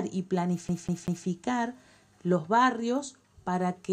y planificar los barrios para que